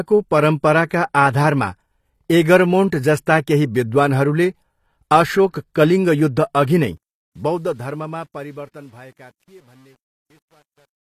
परम्पराका आधारमा, एगरमोन्ट जस्ता केही विद्वानहरूले अशोक कलिङ्ग युद्धअघि नै बौद्ध धर्ममा परिवर्तन भएका थिए भन्ने विश्वास गर्छन्।